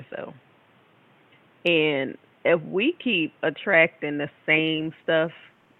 ourselves. And if we keep attracting the same stuff,